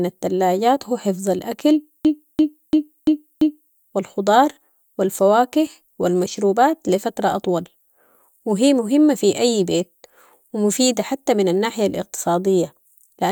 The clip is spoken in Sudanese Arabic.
التلاجات هو حفظ الاكل و الخضار و الفواكه و المشروبات لفترة اطول و هي مهمة في اي بيت و مفيدة حتي من الناحية الاقتصادية